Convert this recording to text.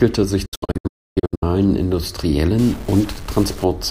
sich zu einem regionalen industriellen und Transport-Zentrum.